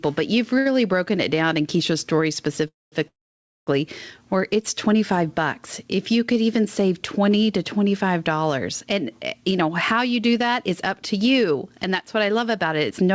but you've really broken it down in Keisha's story specifically where it's 25 bucks. If you could even save 20 to 25 dollars. And eh, you know, how you do that is up to you. And that's what I love about it. It's